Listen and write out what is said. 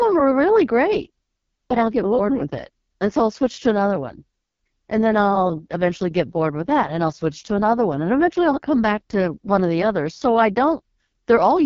of them are really great, but I'll get bored mm-hmm. with it. And so I'll switch to another one. And then I'll eventually get bored with that and I'll switch to another one. And eventually I'll come back to one of the others. So I don't, they're all